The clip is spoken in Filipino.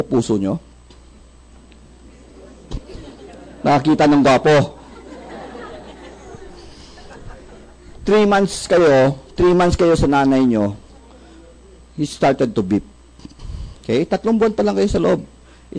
puso niyo? Nakakita ng gwapo. Three months kayo, three months kayo sa nanay niyo, he started to beep. Okay? Tatlong buwan pa lang kayo sa loob. He